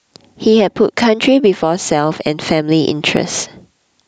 he had put country before self and family interest